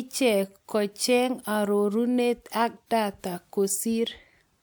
ichegenkocheng arorunet ak data kosir.